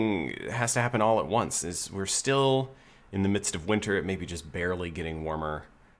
has to happen all at once. Is we're still in the midst of winter. It may be just barely getting warmer,